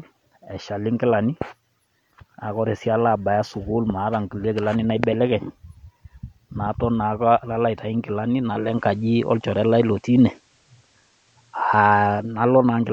eshal inkilani, naa ore sii alo abaya sukuul nemeata kulie kilani naibelekeny, naton naa opa nalo enkaji olchore lai otii ine, nalo naa